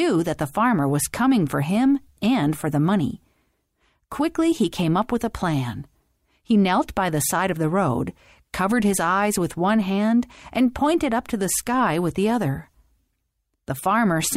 knew that the farmer was coming for him and for the money. Quickly, he came up with a plan. He knelt by the side of the road, covered his eyes with one hand, and pointed up to the sky with the other. The farmer